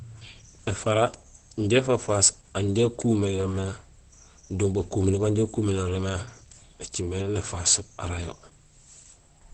Gasontéén gasomuut gara gatisilo aw béŋéés bufunuk, nuŋéés bufira utooj wara bufira butak nalabéén nuréém afaak nujoow ufiho miinn uyoléén